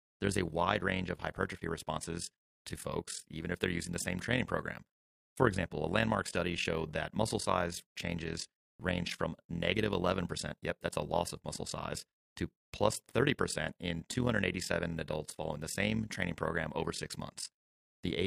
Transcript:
there's a wide range of hypertrophy responses to folks, even if they're using the same training program. For example, a landmark study showed that muscle size changes ranged from negative 11%, yep, that's a loss of muscle size, to plus 30% in 287 adults following the same training program over six months. The